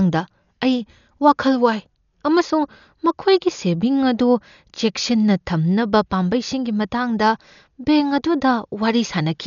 ꯑꯩ ꯋꯥꯈꯜ ꯋꯥꯏ ꯑꯃꯁꯨꯡ ꯃꯈꯣꯏꯒꯤ ꯁꯦꯚꯤꯡ ꯑꯗꯨ ꯆꯦꯛꯁꯤꯟꯅ ꯊꯝꯅꯕ ꯄꯥꯝꯕꯩꯁꯤꯡꯒꯤ ꯃꯇꯥꯡꯗ ꯕꯦꯡꯛ ꯑꯗꯨꯗ ꯋꯥꯔꯤ ꯁꯥꯅꯈꯤ